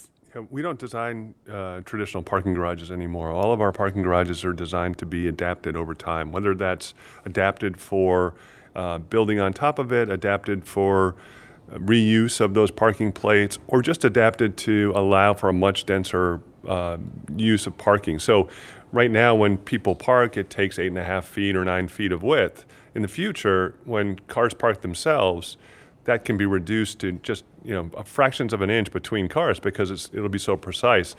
Yeah, we don't design uh, traditional parking garages anymore. All of our parking garages are designed to be adapted over time, whether that's adapted for uh, building on top of it, adapted for uh, reuse of those parking plates, or just adapted to allow for a much denser uh, use of parking. So, right now, when people park, it takes eight and a half feet or nine feet of width. In the future, when cars park themselves, that can be reduced to just you know fractions of an inch between cars because it'll be so precise.